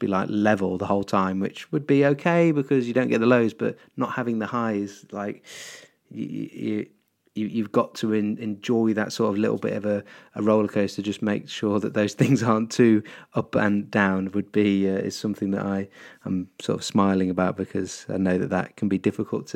be like level the whole time which would be okay because you don't get the lows but not having the highs like you, you, you, have got to in, enjoy that sort of little bit of a, a roller coaster. Just make sure that those things aren't too up and down. Would be uh, is something that I am sort of smiling about because I know that that can be difficult